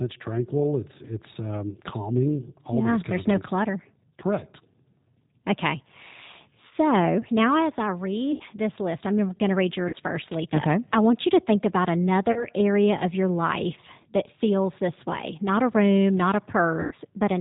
Uh, it's tranquil. It's it's um, calming. All yeah, those kind there's no clutter. Correct. Okay. So now, as I read this list, I'm going to read yours first, Leta. Okay. I want you to think about another area of your life that feels this way not a room, not a purse, but an